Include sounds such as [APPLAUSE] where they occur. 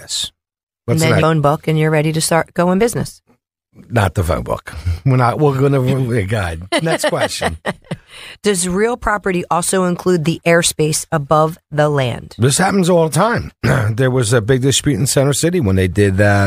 pass. What's and then the phone book and you're ready to start going business. Not the phone book. [LAUGHS] We're not. We're gonna. Oh guide. Next question. [LAUGHS] Does real property also include the airspace above the land? This happens all the time. [CLEARS THROAT] there was a big dispute in Center City when they did uh,